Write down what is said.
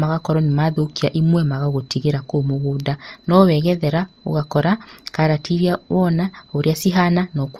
magokwo nĩ mathũkia imwe magagũtigĩra kũu mũgũnda. No wegethera, ũgakora karati iria wona, ũrĩa cihana na